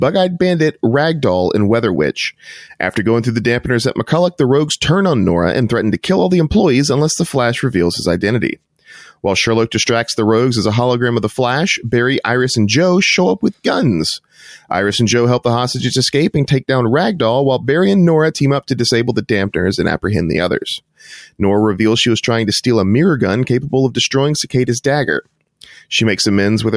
Bug Eyed Bandit, Ragdoll, and Weather Witch. After going through the dampeners at McCulloch, the rogues turn on Nora and threaten to kill all the employees unless the Flash reveals his identity. While Sherloque distracts the rogues as a hologram of the Flash, Barry, Iris, and Joe show up with guns. Iris and Joe help the hostages escape and take down Ragdoll, while Barry and Nora team up to disable the dampeners and apprehend the others. Nora reveals she was trying to steal a mirror gun capable of destroying Cicada's dagger. She makes amends with